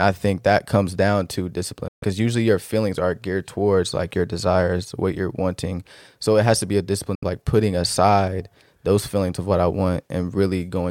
I think that comes down to discipline because usually your feelings are geared towards like your desires, what you're wanting. So it has to be a discipline like putting aside those feelings of what I want and really going